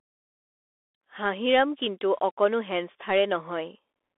হাঁহিৰাম কিন্তু অকনো হেনস্থাৰে নহয়